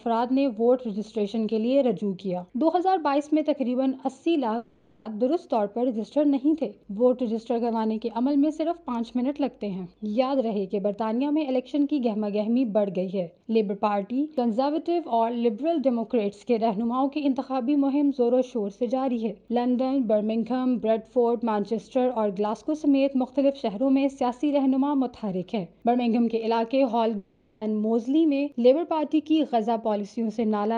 افراد نے vote registration کے لیے رجوع کیا دو ہزار بائیس میں تقریباً اسی لاکھ افراد درست طور پر رجسٹرڈ نہیں تھے ووٹ رجسٹر کروانے کے عمل میں صرف پانچ منٹ لگتے ہیں یاد رہے کہ برطانیہ میں الیکشن کی گہما گہمی بڑھ گئی ہے لیبر پارٹی کنزرویٹیو اور لبرل ڈیموکریٹس کے رہنماؤں کی انتخابی مہم زور و شور سے جاری ہے لندن برمنگھم بریڈ مانچسٹر اور گلاسکو سمیت مختلف شہروں میں سیاسی رہنما متحرک ہے برمنگھم کے علاقے ہال اینڈ موزلی میں لیبر پارٹی کی غزہ پالیسیوں سے نالا